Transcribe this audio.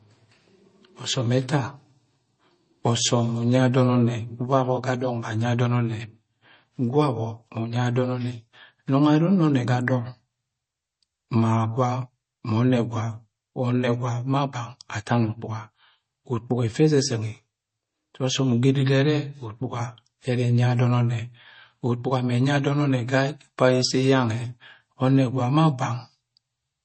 ọsọm ẹta. Ọsọm unyi ẹ adọn onne. Badọ ga dong ma anyi e̱ adọn. Gwawọ mu unyi ẹ adọn ọnnẹ. Nọngo arre ọnẹnẹ ga dọng ọnẹswa ma bang atani ukpuga. Ukpuga ẹfẹ ezẹ zẹ ngi. Sẹ ọsọm ugẹr e edodoro ẹrẹ ukpuga mẹ enyi ẹ adon ukpuga mẹ enyi ẹ adọn ọnnẹ ga part ise yange. Ọnegwa ma bang.